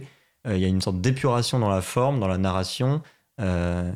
il y a une sorte d'épuration dans la forme, dans la narration. Euh,